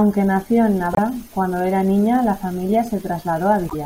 Aunque nació en Navarra, cuando era niña la familia se trasladó a Vizcaya.